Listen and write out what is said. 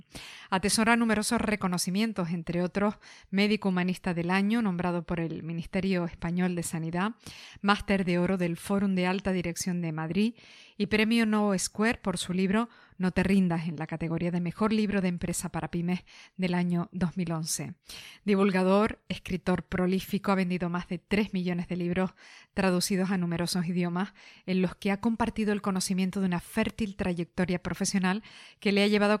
Atesora numerosos reconocimientos, entre otros médico humanista del año, nombrado por el Ministerio Español de Sanidad, máster de oro del Fórum de Alta Dirección de Madrid y premio No Square por su libro No te rindas en la categoría de mejor libro de empresa para pymes del año 2011. Divulgador, escritor prolífico, ha vendido más de 3 millones de libros traducidos a numerosos idiomas en los que ha compartido el conocimiento de una fértil trayectoria profesional que le ha llevado a